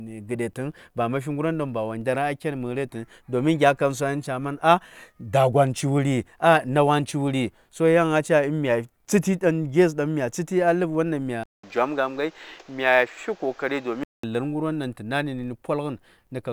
gəde təŋ; ba ma fi gərwon ɗaŋ wo ndara a ken ma:re təŋ, domin gya kamtsan ca man, ah, Da̱-gwa:n ci wuri, ah, Na̱-wa:n ci wuri? So ya:n a ca i mya tsətni ɗan, gi:es ɗaŋ mya tsəti a ləbwon ɗaŋ mya jwa:m gam ghaimya fi kokari don mə fi gərwon ɗaŋ tə na̱ nə ni polghən nə